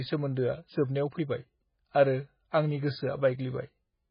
सोमोन्दोआ जोबनायाव फैबाय आरो आंनि गोसोआ बायग्लिबाय।